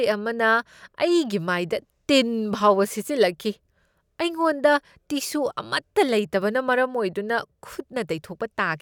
ꯑꯃꯅ ꯑꯩꯒꯤ ꯃꯥꯏꯗ ꯇꯤꯟ ꯐꯥꯎꯕ ꯁꯤꯠꯆꯤꯜꯂꯛꯈꯤ꯫ ꯑꯩꯉꯣꯟꯗ ꯇꯤꯁꯨ ꯑꯃꯠꯇ ꯂꯩꯇꯕꯅ ꯃꯔꯝ ꯑꯣꯏꯗꯨꯅ ꯈꯨꯠꯅ ꯇꯩꯊꯣꯛꯄ ꯇꯥꯈꯤ꯫